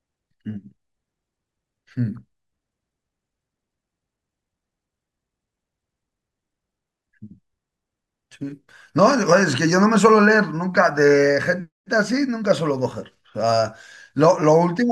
mm, mm, Sí. No, joder, es que yo no me suelo leer nunca de gente así, nunca suelo coger. O sea, lo, lo último